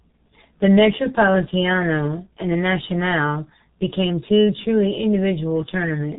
The Metropolitano and Nacional became two truly individual tournaments.